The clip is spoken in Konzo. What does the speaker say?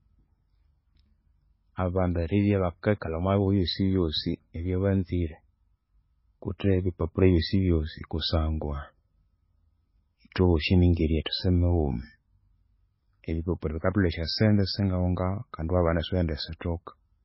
abandu eribya ibakikalha omwabihugho ebyosibyosi ebyabanzire okuthe ebipapura byosibyosi kusangwa, ithwebosi emingirirye yethu simighuma. Ebipapura bikathwalhwa esyasente singahungahu kandi iwabana isiwendisithoka